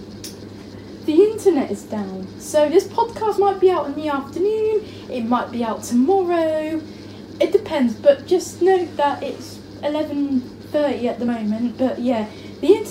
the internet is down. So this podcast might be out in the afternoon, it might be out tomorrow. It depends, but just note that it's 11.30 at the moment. But yeah, the